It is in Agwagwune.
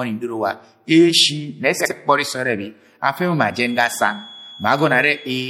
nbọni ndoro wa eshii nẹ ọsẹ ẹkpọri sọọd ẹbi afẹ ma ma jẹn ga san ma agọnọ arẹ ee,